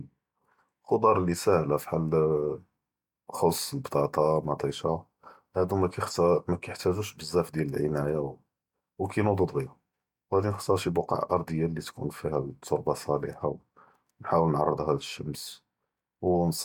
חודאר לי סאהלה פחאל אא חס אלבטאטה מאטישה האדוק מאכיכתא מאכיתח’תו בזאף דיאל אלעניאיה, ו כינוודו דג’יה, ו האדא ח’סם שי בקעה ארדיה לי תיכון פיהא אלתרבה צאלחה, ו נחת’ול נארדיה עלא אלשמש, או